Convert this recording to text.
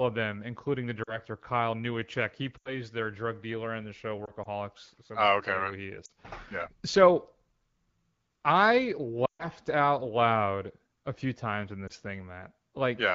of them, including the director Kyle Newacheck. He plays their drug dealer in the show Workaholics. So oh, that's oh, okay, right. who he is. Yeah. So I laughed out loud a few times in this thing, Matt. Like, yeah.